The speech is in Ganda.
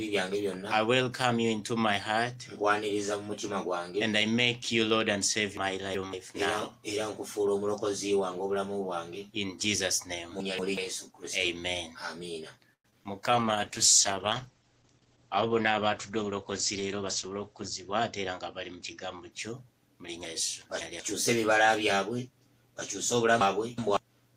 I welcome you into my heart. And I make you Lord and Savior my life now. In Jesus' name. Amen. Mukama tusaba. abo bonna abaatudde obulokozi leero basobole okukuzibwa ate era nga bali mu kigambo kyo mu linnya lya yesu bakyuse ebibala byabwe bakyuse obulamu bwabwe